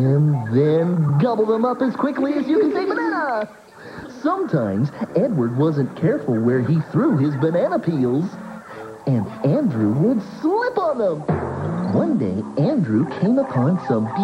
and then gobble them up as quickly as you can say banana sometimes Edward wasn't careful where he threw his banana peels, and Andrew would slip on them. One day, Andrew came upon some